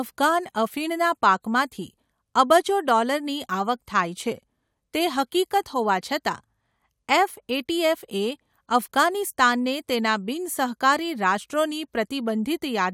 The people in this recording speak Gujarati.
અફઘાન અફીણના પાકમાંથી અબજો ડોલરની આવક થાય છે તે હકીકત હોવા છતાં, એફએટીએફ એ અફઘાનિસ્તાનને તેના બિનસહકારી રાષ્ટ્રોની પ્રતિબંધિત